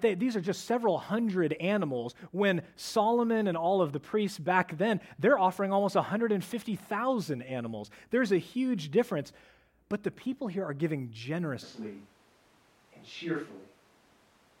They, these are just several hundred animals. When Solomon and all of the priests back then, they're offering almost 150,000 animals. There's a huge difference. But the people here are giving generously and cheerfully.